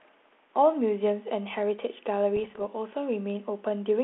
all museums and heritage galleries will also remain open during